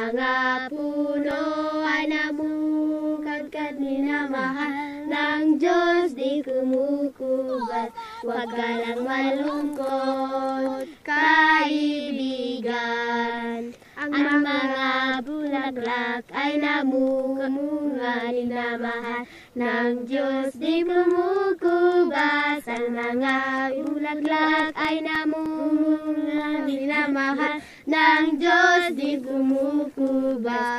mga puno ay namukat kanina mahal Nang Diyos di kumukubas Huwag ka lang malungkot, kaibigan. Ang mga bulaklak ay namumunga minamahal ng Diyos. Di pumukubas ang mga bulaklak ay namumunga minamahal ng Diyos. Di kumukubas,